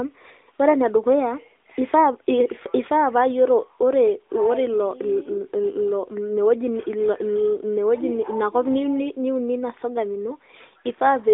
ore ene dukuya, ifaa ore ina kop nyieu niunie ina sorghum ino ifaa pee